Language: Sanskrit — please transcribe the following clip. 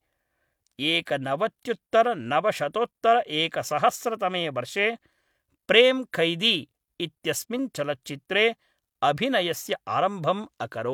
एकनवत्युत्तरनवशतोत्तरएकसहस्रतमे वर्षे प्रेम क़ैदी इत्यस्मिन् चलच्चित्रे अभिनयस्य आरम्भम् अकरोत्।